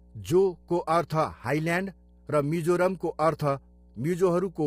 'जो' को अर्थ 'हाइल्यान्ड' र मिजोरमको अर्थ 'मिजोहरूको